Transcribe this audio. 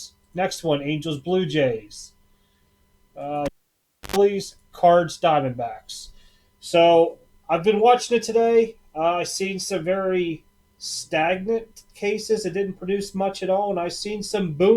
Next one Angels, Blue Jays, uh, Phillies, Cards, Diamondbacks. So I've been watching it today. Uh, I've seen some very stagnant cases that didn't produce much at all, and I've seen some